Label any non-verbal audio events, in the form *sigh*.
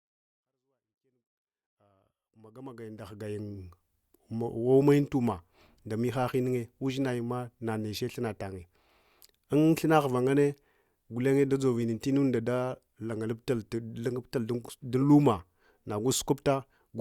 moginne harzuwa inkenne *hesitation* magamagayin nɗahugayin wawumayin tuma nɗamihahayun, ushinayenma neche thunna tanye unthumna uvah nganne gulenye ɗaɗzovuyin tinunɗa ɗa lungubtatal ɗun luma nagu sukupta nagu